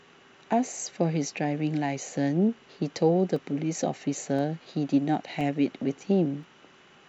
asked for his driving licence he told the police officer he did not have it with him